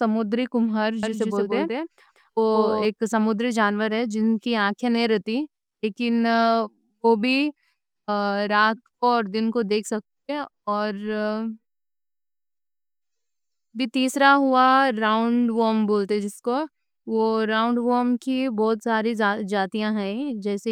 سمندری کیوکمبر جسے بولتے ہیں، وہ ایک سمندری جانور ہے، جس کی آنکھیں نہیں رہتی لیکن وہ بھی رات کوں اور دن کوں دیکھ سکتے ہیں۔ ہیں، اور تیسرا ہوا راؤنڈ وُرم بولتے ہیں جس کو، وہ راؤنڈ۔ ورم کی بہت ساری جاتیاں ہیں، جیسے